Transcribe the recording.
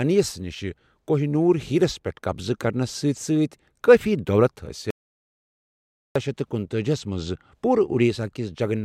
یس نش کوہہ نور ہیرس پٮ۪ٹھ قبضہٕ کرنس سۭتۍ سۭتۍ کٲفی دولت حٲصل شیتھ کنتٲجییس منٛز پورٕاُڈیساہ کِس جگن